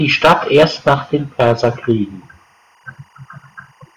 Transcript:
die Stadt erst nach den Perserkriegen.